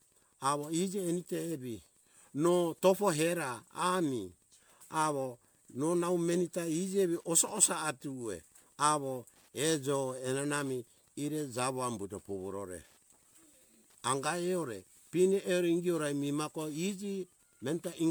awo iji emite evi no tofo era ami awo no nau meni ta iji evi osa - osa atuwe awo ejo enana mi ire jawo ambuto puwurore anga eora pine eore ingi ora mi mako iji menta